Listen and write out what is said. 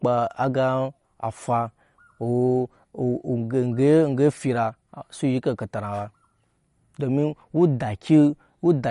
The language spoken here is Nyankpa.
kpaa afa o ogge efira su ike ekatara ba domin odaki